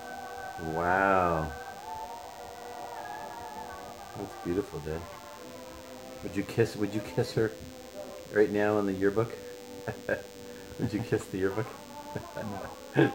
Wow. That's beautiful, Dad. Would you kiss would you kiss her right now in the yearbook? Would you kiss the yearbook?